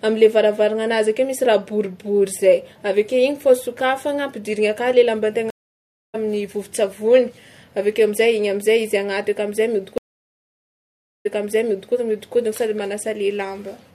am'le varavaragnanazy ake misy raha boribory zay avy ake igny fao sokafagna ampidirigna aka le lamba tegna amin'ny vovon-tsavony, avy akeo am'zay igny am'zay izy agnaty aka am'zay mihodinkodina mihodinkodina sady manasa le lamba